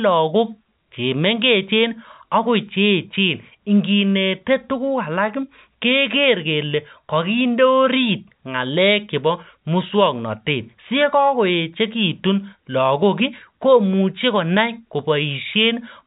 lagok chemengechen agoi cheechen, nginete tuguk alak keger kele kakinde orit ngalek chebo muswoknatet. Siyekakoechekitun lagok komuche konai koboisien